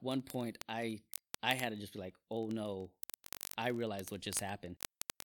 one point i i had to just be like oh no i realized what just happened